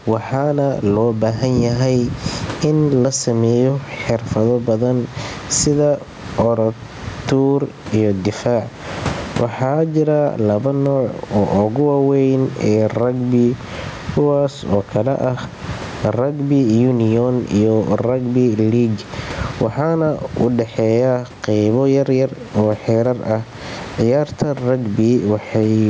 waxaana loo baahan yahay in la sameeyo xirfado badan sida orod, tuur, iyo difaac. Waxaa jira laba nooc oo ugu waaweyn ee rugby, kuwaas oo kala ah rugby union iyo rugby league, waxaana u dhexeeya qaybo yar oo xeerar ah. Ciyaarta rugby waxay